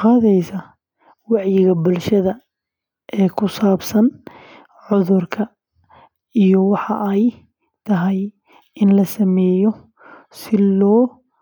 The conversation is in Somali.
qaadaysa wacyiga bulshada ee ku saabsan cudurka iyo waxa ay tahay in la sameeyo si loo